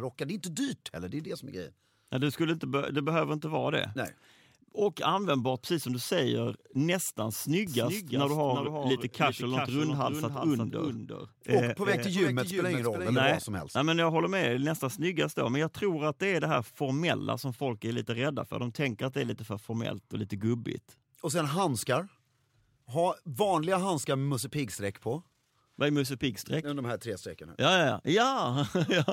rockar. Det är inte dyrt heller, det är det som är grejen. Ja, det, skulle inte be det behöver inte vara det. Nej. Och användbart, precis som du säger, nästan snyggast när du har lite cash eller något rundhalsat under. Och eh, på väg till gymmet spelar ingen roll, eller Nej. vad som helst. Nej, men jag håller med, nästan snyggast då. Men jag tror att det är det här formella som folk är lite rädda för. De tänker att det är lite för formellt och lite gubbigt. Och sen handskar. Ha vanliga handskar med Musse Pigg-streck på. Vad är Musse Pigg-streck? De här tre strecken. Ja, ja, ja. ja.